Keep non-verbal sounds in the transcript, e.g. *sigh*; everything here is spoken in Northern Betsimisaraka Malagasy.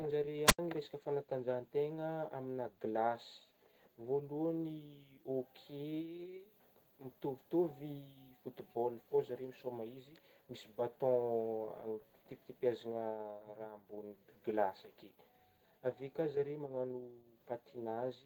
zare agny resaka fanantanjahantegna aminah glasy, voalohany *hesitation* hocket eh ,mitovitovy football fô, zare misôma izy misy baton *hesitation* ankipikipiazagna raha ambogny glasy ake, avy eo ka zare magnagno patinazy